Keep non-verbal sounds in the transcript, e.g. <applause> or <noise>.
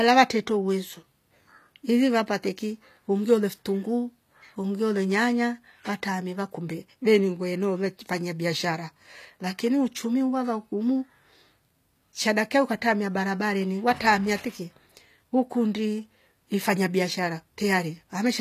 walava teto uwezo ivi vapate ki umjue lwe vitungu. umjue lwe nyanya atame meva kumbe deingue norektifanyia biashara lakini uchumi uvava ukumu shadakia ukatamia barabareni <noise> watamia wertiki ukundi ifanya biashara teari amesha